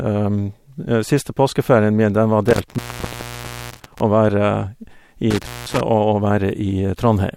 Siste påskeferien min, den var å være i i og å være i Trondheim.